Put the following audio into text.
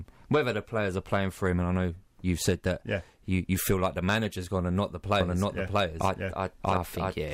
Whether the players are playing for him, and I know you've said that yeah. you, you feel like the manager's gone and not the players. Yeah. I, I, I think yeah,